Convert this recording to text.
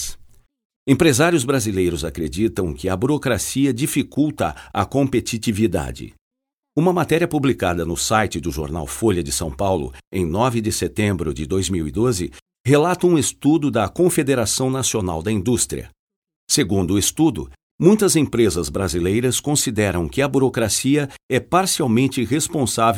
Empresários brasileiros acreditam que a burocracia dificulta a competitividade. Uma matéria publicada no site do jornal Folha de São Paulo, em 9 de setembro de 2012, relata um estudo da Confederação Nacional da Indústria. Segundo o estudo, Muitas empresas brasileiras consideram que a burocracia é parcialmente responsável